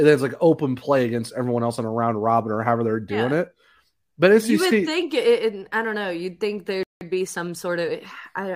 it's like open play against everyone else in a round robin or however they're doing yeah. it. But it's you would think it, it, I don't know. You'd think there'd be some sort of I